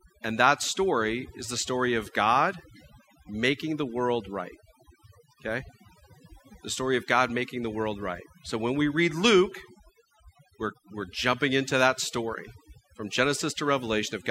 And that story is the story of God making the world right. Okay? The story of God making the world right. So when we read Luke, we're, we're jumping into that story from Genesis to Revelation of